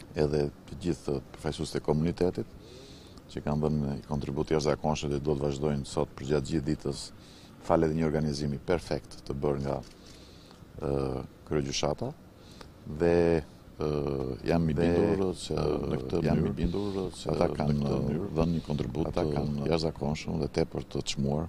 edhe të gjithë përfajsus të komunitetit që kanë dhe në kontributi arzakonshët dhe do të vazhdojnë sot përgjatë gjithë ditës falet e një organizimi perfekt të bërë nga kërëgjushata dhe jam i bindur që në këtë mënyrë ata kanë dhe një kontribut jashtëzakonshëm dhe te për të të shmuar